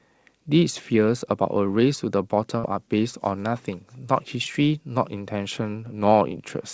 these fears about A race to the bottom are based on nothing not history not intention nor interest